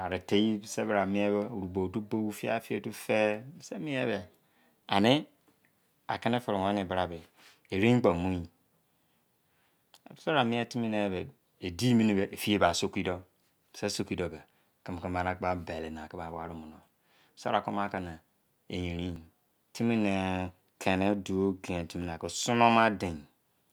ri tei. Bisi bra miẹn oru bọu otu bou fiyai-fi-otu fi bisi mien yi bọ ani aki ni firi weni yi bra bẹ erein kpo mu yi. Bisi bra miẹn timi ne bẹ. E dii mini bẹ diye ba soki dọ, bisi soki dọ bẹ kịmị-kimi ba mini akpa mini bẹlị raki ba wari omu ọ bisi bra ki oma kini yerin yi. Timi nẹ duo giẹn timi na ki sọnọ ma dein.